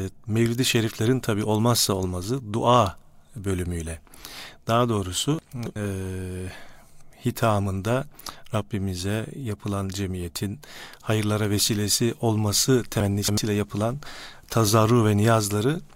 Mevlid-i Şeriflerin tabi olmazsa olmazı dua bölümüyle. Daha doğrusu e, hitamında Rabbimize yapılan cemiyetin hayırlara vesilesi olması temennisiyle yapılan tazarru ve niyazları